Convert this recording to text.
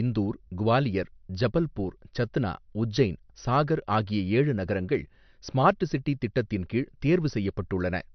இந்தூர், குவாலியர், ஜபல்பூர், சத்னா, உஜ்ஜைன், சாகர் ஆகிய ஏழு நகரங்கள் ஸ்மார்ட் சிட்டி திட்டத்தின் கீழ் தேர்வு செய்யப்பட்டுள்ளன.